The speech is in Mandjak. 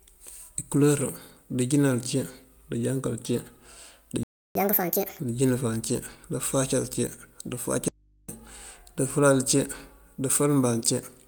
Ikuloor: dëjínal ací, dëjankal ací, dëjank fáan ací, bëjín fáan ací, bëfáacal ací, dëfáac dëfëlal cí, dëfël mbáan ací,